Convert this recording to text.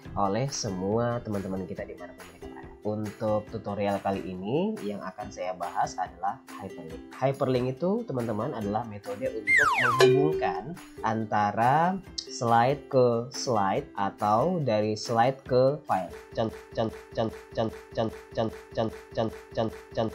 oleh semua teman-teman kita di mana mereka berada. Untuk tutorial kali ini yang akan saya bahas adalah hyperlink. Hyperlink itu teman-teman adalah metode untuk menghubungkan antara slide ke slide atau dari slide ke file. Contohnya